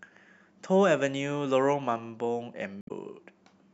Toh Avenue Lorong Mambong and Road